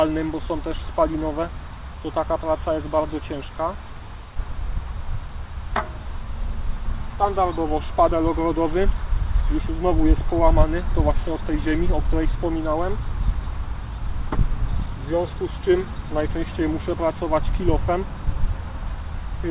bo są też spalinowe, to taka praca jest bardzo ciężka. standardowo szpadel ogrodowy już znowu jest połamany, to właśnie od tej ziemi, o której wspominałem. W związku z czym najczęściej muszę pracować kilofem.